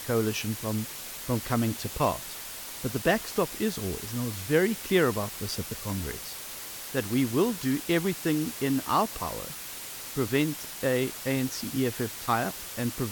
coalition from from coming to pass. But the backstop is always, and I was very clear about this at the Congress, that we will do everything in our power to prevent a ANC EFF tie up and